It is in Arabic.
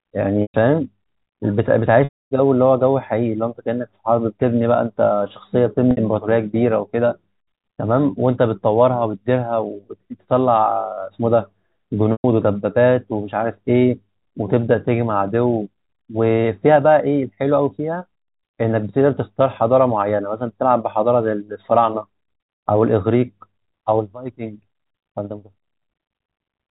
يعني فاهم بت- بتعيشك جو اللي هو جو حقيقي اللي هو انت كأنك في حرب بتبني بقى انت شخصية بتبني امبراطورية كبيرة وكده تمام وانت بتطورها وبتديرها وتطلع اسمه ده جنود ودبابات ومش عارف ايه وتبدأ تجمع عدو وفيها بقى ايه الحلو قوي فيها انك بتقدر تختار حضارة معينة مثلا تلعب بحضارة زي الفراعنة او الاغريق او الفايكنج فانت